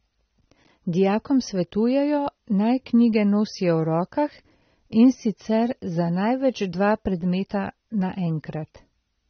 Dijakom svetujejo, naj knjige nosijo v rokah, in sicer za največ dva predmeta na enkrat.